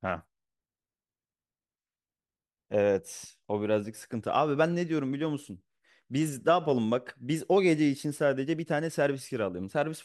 Ha. Evet, o birazcık sıkıntı. Abi ben ne diyorum biliyor musun? Biz ne yapalım bak. Biz o gece için sadece bir tane servis kiralayalım. Servis